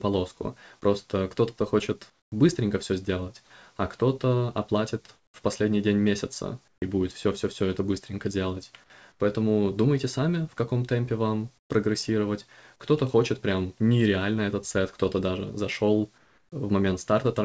полоску. Просто кто-то хочет быстренько все сделать, а кто-то оплатит в последний день месяца и будет все-все-все это быстренько делать. Поэтому думайте сами, в каком темпе вам прогрессировать. Кто-то хочет прям нереально этот сет, кто-то даже зашел в момент старта